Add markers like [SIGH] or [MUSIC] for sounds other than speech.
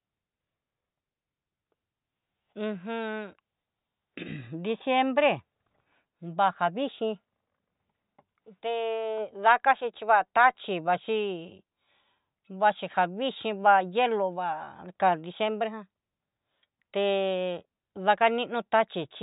[HESITATION] ciembre bajá vixhii té dakaxhichi va'a taxhí, vaxhi vaxhi ja vixhi va ihelo vaá ka diembre já, te dakani taxhi chí